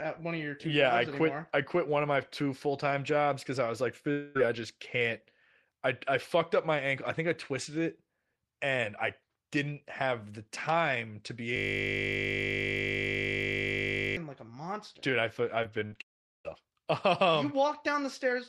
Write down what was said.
at one of your two yeah, I jobs quit. anymore. I quit one of my two full time jobs because I was like, physically, I just can't. I I fucked up my ankle. I think I twisted it, and I didn't have the time to be like a monster. Dude, I've I've been myself. Um, you walked down the stairs